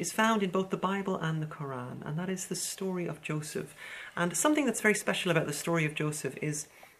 is found in both the Bible and the Quran, and that is the story of Joseph. And something that's very special about the story of Joseph is,